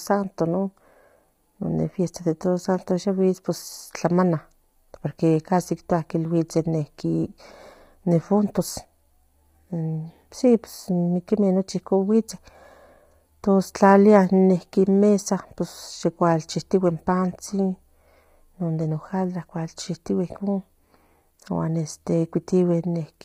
santos in fiesta yaguis tlamana porque casi tía guitse in difuntos mieke icon nochi pues cuchiltigui in panstsin ojaldra kitihue